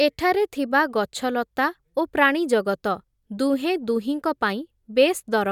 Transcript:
ଏଠାରେ ଥିବା ଗଛଲତା, ଓ ପ୍ରାଣିଜଗତ, ଦୁହେଁ ଦୁହିଁଙ୍କ ପାଇଁ ବେଶ୍